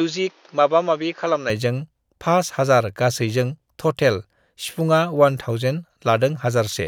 music माबा माबि खालामनायजों फास हाजार गासैजों थटेल(total) सिफुंआ वान थावजेन(one thousand) लादों हाजारसे